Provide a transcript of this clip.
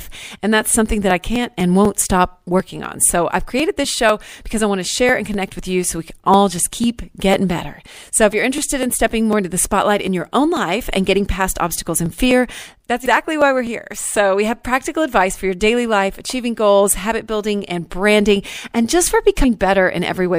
and that's something that I can't and won't stop working on. So I've created this show because I want to share and connect with you so we can all just keep getting better. So if you're interested in stepping more into the spotlight in your own life and getting past obstacles and fear, that's exactly why we're here. So, we have practical advice for your daily life, achieving goals, habit building, and branding, and just for becoming better better in every way